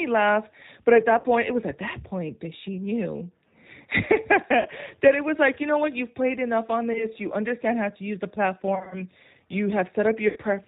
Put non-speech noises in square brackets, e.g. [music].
me laugh. But at that point, it was at that point that she knew [laughs] that it was like, you know what, you've played enough on this. You understand how to use the platform. You have set up your